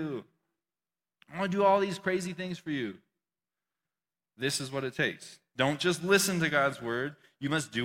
you. I want to do all these crazy things for you. This is what it takes. Don't just listen to God's word, you must do